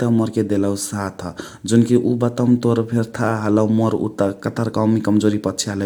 मोर के देलउ साथ । जुन कि उव बतवाम तोर फेनी थाह्हलउ मोर उव त कतहार कमी कम्जोरी पछेय हलइ